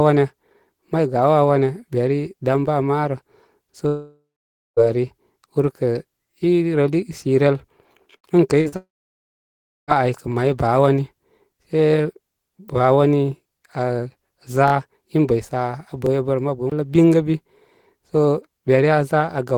wanya may gaw waa wanya beri dam bə' aa marə sə bə' ari urkə i rəl i sirəl ən kə ai kə may baa wani se baa wani kə za in bəy sa abəybə'bərə mabu walə bingəbi sə ɓeri aa za aa gaw